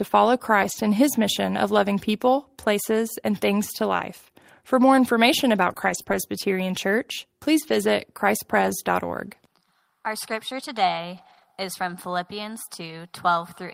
follow Christ in his mission of loving people, places, and things to life. For more information about Christ Presbyterian Church, please visit christpres.org. Our scripture today is from Philippians 2 12 through